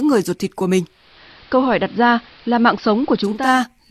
người ruột thịt của mình. Câu hỏi đặt ra là mạng sống của chúng ta